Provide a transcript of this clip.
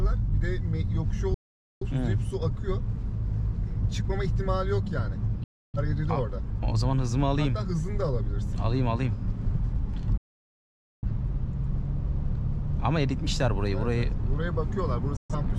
Bir de yokuş olduğu tuzlayıp su akıyor. Çıkmama ihtimali yok yani. Kar yeri orada. O zaman hızımı alayım. Hatta hızını da alabilirsin. Alayım alayım. Ama eritmişler burayı. Evet, burayı buraya bakıyorlar. Burası kampüs